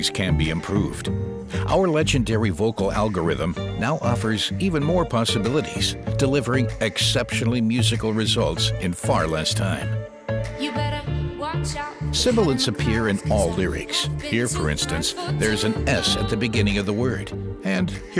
can be improved. Our legendary vocal algorithm now offers even more possibilities, delivering exceptionally musical results in far less time. Sibilants appear in all lyrics. Here, for instance, there's an S at the beginning of the word, and here's